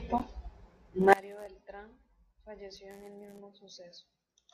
Mario Beltrán, falleció en el mismo suceso.